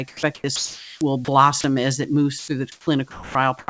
expect this will blossom as it moves through the clinical trial